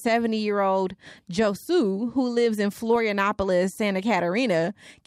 70 year old Josu, who lives in Florianopolis, Santa Catarina,